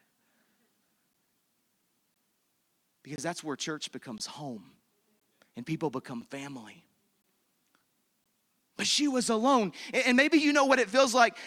Because that's where church becomes home and people become family. But she was alone. And maybe you know what it feels like